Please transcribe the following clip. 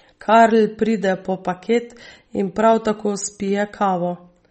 Karl pride po paket in prav tako spije kavo.